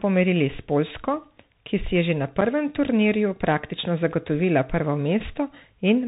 pomerili s Poljsko, ki si je že na prvem turnirju praktično zagotovila prvo mesto, in